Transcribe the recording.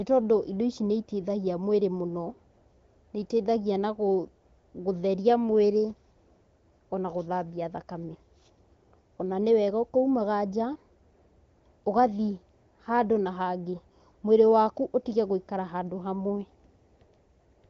nĩ tondũ indo ici nĩ itaithagia mwĩrĩ mũno, nĩ itaithagia na gũtheria mwĩrĩ ona gũthambia thakame. Ona nĩwega ũkaumaga nja, ũgathiĩ handũ na hangĩ, mwĩrĩ waku ũtige gũikara handũ hamwe.